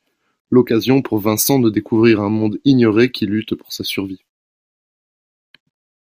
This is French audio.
L’occasion pour Vincent de découvrir un monde ignoré qui lutte pour sa survie.